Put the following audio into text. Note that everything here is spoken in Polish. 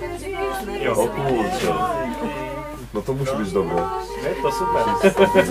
O kurczę. No to musi być dobre. Nie, no to super.